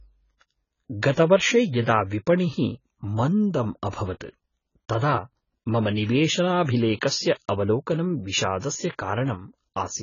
गतवर्षे यदा विपणिः मन्दम् अभवत् तदा मम निवेशनाभिलेखस्य अवलोकनं विषादस्य कारणम् आसीत्।